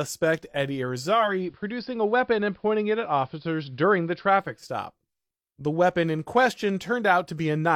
suspect, Eddie Irizarry, producing a weapon and pointing it at officers during the traffic stop. The weapon in question turned out to be a